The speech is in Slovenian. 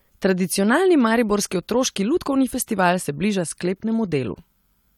Tradicionalni mariborski otroški lutkovni festival se bliža sklepnemu delu.